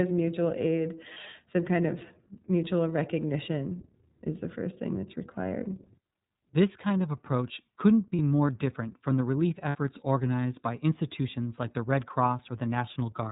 is mutual aid, some kind of mutual recognition is the first thing that's required. This kind of approach couldn't be more different from the relief efforts organized by institutions like the Red Cross or the National Guard.